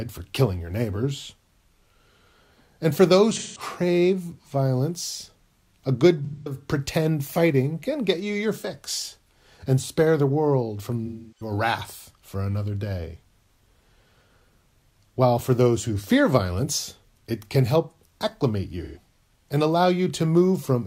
for killing your neighbors. And for those crave violence, a good of pretend fighting can get you your fix and spare the world from wrath for another day. While for those who fear violence, it can help acclimate you and allow you to move from